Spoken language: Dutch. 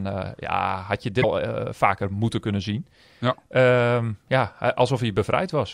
eh, ja, had je dit al eh, vaker moeten kunnen zien. Ja. Ehm, ja, alsof hij bevrijd was.